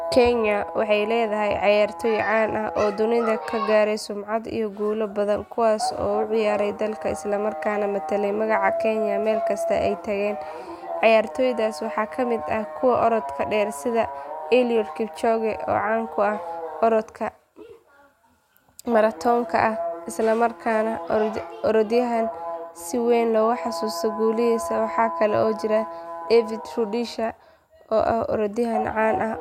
Kenya waxa ay leedahay cayaartooy caan ah oo dunida ka gaaray sumcad iyo guulo badan kuwaas oo u ciyaaray dalka islamarkaana metelay magaca kenya meel kasta oo ay tageen cayaartooydaas waxaa kamid ah kuwa orodka dheer sida eliud kipchoge oo caan ku ah orodka maratoonka ah isla markaana ah orodyahan si weyn loogu xasuusto guulihiisa waxaa kale oo jira david rudisha oo ah orodyahan caan ah